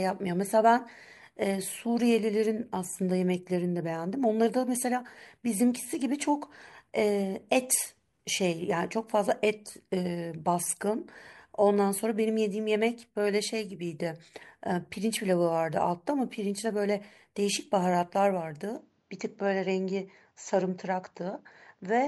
yapmıyor. Mesela ben e, Suriyelilerin aslında yemeklerini de beğendim. Onları da mesela bizimkisi gibi çok e, et şey yani çok fazla et e, baskın. Ondan sonra benim yediğim yemek böyle şey gibiydi. E, pirinç pilavı vardı altta ama pirinçte böyle değişik baharatlar vardı. Bir tık böyle rengi sarımtıraktı. Ve